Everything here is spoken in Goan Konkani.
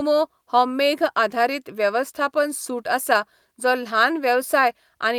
डोमो हो मेघ आधारीत वेवस्थापन सुट आसा जो ल्हान वेवसाय आनी